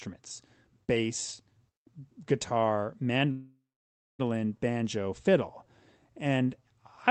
instruments: bass, guitar, mandolin, banjo, fiddle. And I